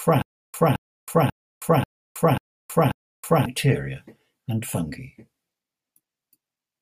bacteria, and fungi.